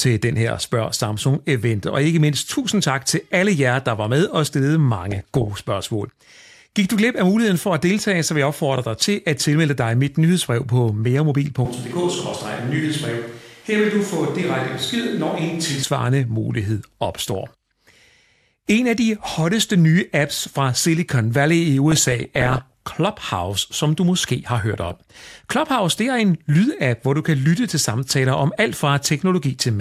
til den her Spørg Samsung-event, og ikke mindst tusind tak til alle jer, der var med og stillede mange gode spørgsmål. Gik du glip af muligheden for at deltage, så vil jeg opfordre dig til at tilmelde dig mit nyhedsbrev på meremobil.dk-nyhedsbrev. Her vil du få direkte besked, når en tilsvarende mulighed opstår. En af de hotteste nye apps fra Silicon Valley i USA er Clubhouse, som du måske har hørt om. Clubhouse det er en lydapp, hvor du kan lytte til samtaler om alt fra teknologi til